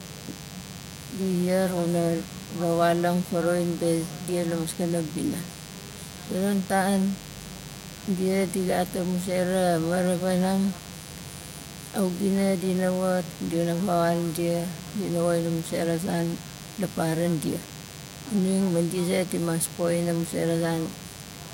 di ziar xuna vawaulang varawauing be ze- dia la maskana bina a zonon tan dia di gat amu zera maravanang a ubina dina wat dina vawaul dia dina woxin amut zera zan la paran dia xuning ma di zait dina mas poxin amu sera zan